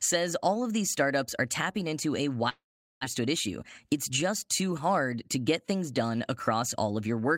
says all of these startups are tapping into a widely understood issue. It's just too hard to get things done across all of your work